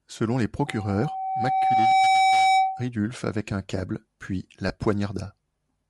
Selon les procureurs, McCullough étouffa Ridulph avec une câble puis la poignarda.